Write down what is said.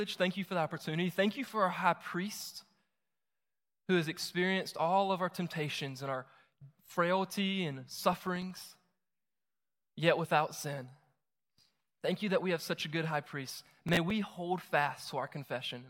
Thank you for the opportunity. Thank you for our high priest who has experienced all of our temptations and our frailty and sufferings, yet without sin. Thank you that we have such a good high priest. May we hold fast to our confession and